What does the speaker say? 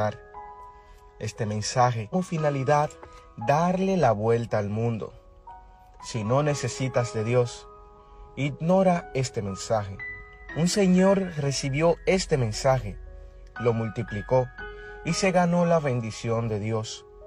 Este mensaje como finalidad darle la vuelta al mundo. Si no necesitas de Dios, ignora este mensaje. Un señor recibió este mensaje, lo multiplicó y se ganó la bendición de Dios.